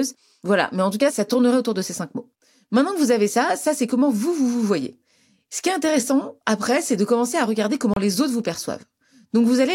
Voilà, mais en tout cas, ça tournerait autour de ces cinq mots. Maintenant que vous avez ça, ça c'est comment vous vous voyez. Ce qui est intéressant après, c'est de commencer à regarder comment les autres vous perçoivent. Donc vous